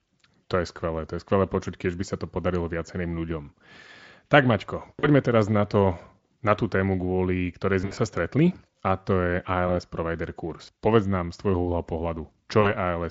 To je skvelé, to je skvelé počuť, keď by sa to podarilo viacerým ľuďom. Tak Maťko, poďme teraz na to, na tú tému, kvôli ktorej sme sa stretli, a to je ALS Provider Kurs. Povedz nám z tvojho uhla pohľadu, čo je ALS